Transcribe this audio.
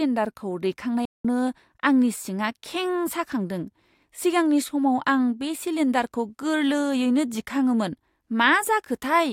सिलिन्डारखौ दैखांनायावनो आंनि सिंआ खें साखांदों, सिगांनि समाव आं बे सिलिन्डारखौ गोरलैयैनो दिखाङोमोन। मा जाखोथाय!